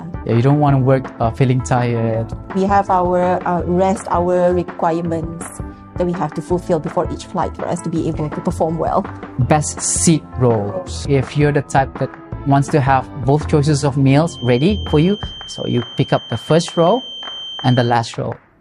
Yeah, you don't want to work uh, feeling tired. We have our uh, rest, our requirements that we have to fulfill before each flight for us to be able to perform well. Best seat roles. If you're the type that wants to have both choices of meals ready for you, so you pick up the first row and the last row